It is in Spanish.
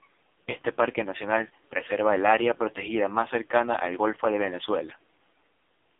Este Parque Nacional preserva el área protegida más cercana al Golfo de Venezuela.